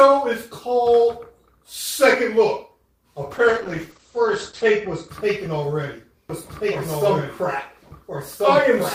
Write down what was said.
show is called Second Look. Apparently, first take was taken already, or some crap. I am Stephen